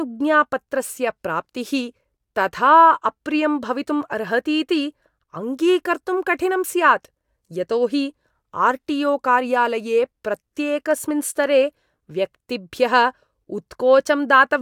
चालकानुज्ञापत्रस्य प्राप्तिः तथा अप्रियं भवितुम् अर्हतीति अङ्गीकर्तुं कठिनम् स्यात्, यतोहि आर् टी ओ कार्यालये प्रत्येकस्मिन् स्तरे व्यक्तिभ्यः उत्कोचं दातव्यम्